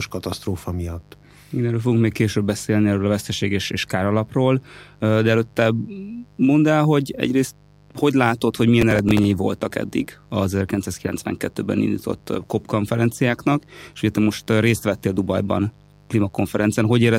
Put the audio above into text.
katasztrófa miatt. Mindenről fogunk még később beszélni, erről a veszteség és, és káralapról, de előtte mondd el, hogy egyrészt hogy látod, hogy milyen eredményei voltak eddig az 1992-ben indított COP konferenciáknak, és ugye te most részt vettél Dubajban klímakonferencen. Hogy